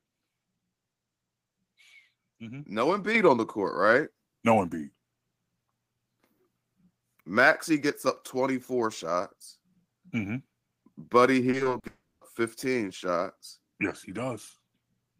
Mm-hmm. No Embiid on the court, right? No Embiid. Maxey gets up 24 shots. Mm-hmm. Buddy Hield up 15 shots. Yes, he does.